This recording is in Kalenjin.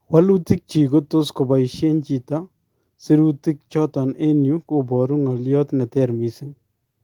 Walutik chik kotos kobaisyeen chito sirutiik choton en yuu koboruu ng'olyoot neteer missing